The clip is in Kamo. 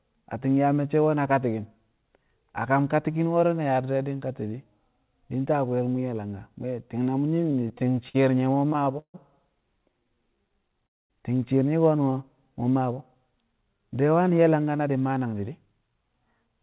atti̱n yaa me̱cce̱ mwe̱ na kati̱ki̱n, a kam kati̱ki̱n wo̱ro̱ na yaa di̱re̱ di̱ nkati̱ di̱, di̱ nta a kwi̱i̱r mṵ ye langka ti̱ng na mṵ nyi̱m nyi̱m di̱, ti̱ng shi̱i̱r nyi̱ mṵ mmaa bṵ, ti̱ng shi̱i̱r nyi̱ ko̱nṵngo̱ mṵ mmaa bṵ. Di̱re̱ wani̱ ye̱ langka na di̱ mmaa nangji̱ di̱.